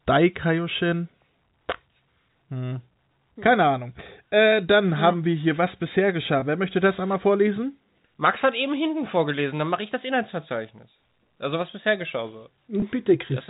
Dai Kaioshin? Hm. Keine Ahnung. Äh, dann ja. haben wir hier, was bisher geschah. Wer möchte das einmal vorlesen? Max hat eben hinten vorgelesen, dann mache ich das Inhaltsverzeichnis. Also was bisher geschah Bitte, Chris.